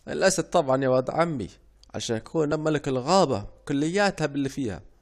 الأسد طبعا يا واد عمي، عشان اكون ملك الغابة كلاتها بالي فيها